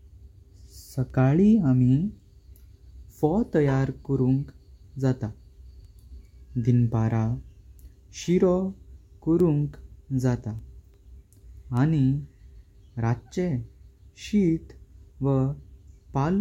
सकाळी आम्ही फो तयार करून खाऊंक जाता। दिनपरा शीरो खाऊंक जाता आणी राच्हे शीत वाह पळक